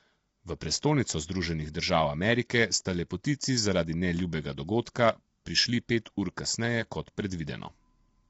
V prestolnico Združenih držav Amerike sta lepotici zaradi neljubega dogodka prišli pet ur kasneje kot predvideno.